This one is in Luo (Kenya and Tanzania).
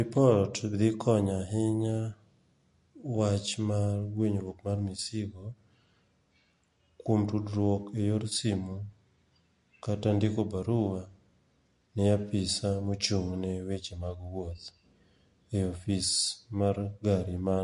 ripot dhi konyo ahinya wach mar gwenyruok mar misigo, kuom tudruok e yor simu. Kata ndiko barua ne apisa mochung' ne weche mag wuoth, e ofis mar gari ma